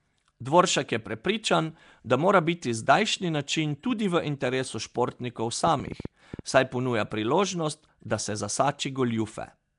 Dvoršak je prepričan, da mora biti zdajšnji način tudi v interesu športnikov samih, saj ponuja priložnost, da se zasači goljufe.